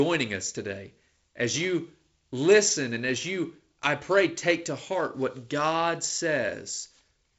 joining us today as you listen and as you, I pray, take to heart what God says